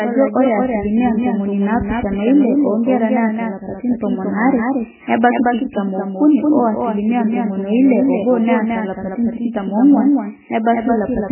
ajo ore asilimia ntomoni naapishana oile oonkera naata lapaitin tomon aare nebaiki tikitam ookuni o asilimia ntomoni ile oobo neeta ilapaitin tikitam oong'wan nebaiki ilapaitin